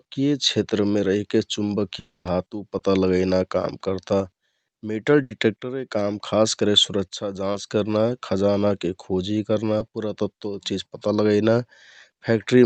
चुम्बकिय क्षेत्रमे रहिके चुम्बकिय धातु पता लगैना काम करता । मेटलडिटेक्टरके काम खास करके सुरक्षा जाँच करना, खजानाके खोजि करना, पुरातत्वके चिज पता लगैना । फ्याक्ट्रिमे